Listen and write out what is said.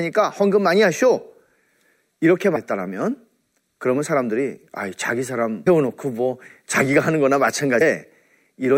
테니까 헌금 많이 하쇼. 이렇게 말했다라면 그러면 사람들이 아, 자기 사람 세워놓고 뭐 자기가 하는 거나 마찬가지인데 이런